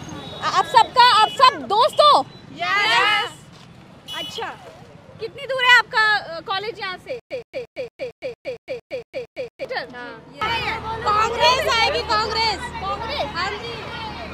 आप सबका आप सब दोस्त हो अच्छा कितनी दूर है आपका कॉलेज यहाँ से किलोमीटर हाँ। कांग्रेस आएगी कांग्रेस कांग्रेस हाँ